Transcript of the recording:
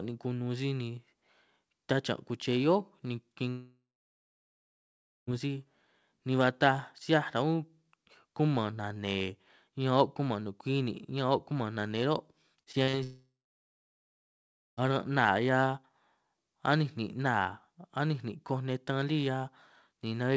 ni kununj sij, ni ta chiñan' kuche hioó ni kingaj sij, ni ba taaj si 'hiaj ra' un kuman nane ñan ao' kuman nukwi ni ñan ao' kuman nanee ro', si aran' nna 'hia aninj nin' nna aninj nin' koj netan lí 'hia, ni na'bbe